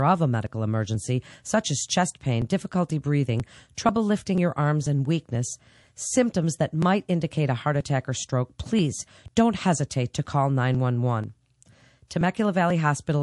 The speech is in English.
of a medical emergency, such as chest pain, difficulty breathing, trouble lifting your arms, and weakness, symptoms that might indicate a heart attack or stroke, please don't hesitate to call 911. Temecula Valley Hospital